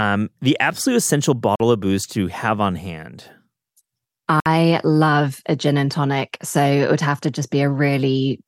um, the absolute essential bottle of booze to have on hand I love a gin and tonic. So it would have to just be a really